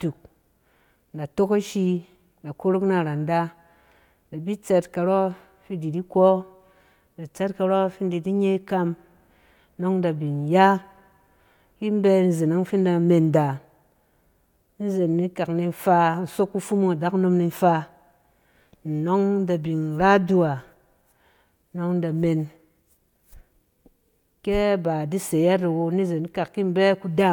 atuk. na tok ashi. na korok na randa, da bi tsɛt karɔ fi ida di kɔɔ. da tsɛt karɔ fi in di di nye kam, nɔng da bin di ya. ki in bɛ izeng ɔng fin in da menda. ni zeng ikak in da faa, ni sok kufumung adakunom ni faa, nɔng na bin ra duwa, nɔng da menda, kɛ ba di se ƴɛɛt awo, ni zeng ikak kɛ in bɛ kudaam